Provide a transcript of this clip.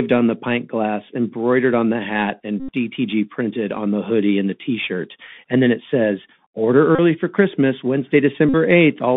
on the pint glass, embroidered on the hat, and DTG printed on the hoodie and the T-shirt. And then it says, "Order early for Christmas, Wednesday, December eighth. All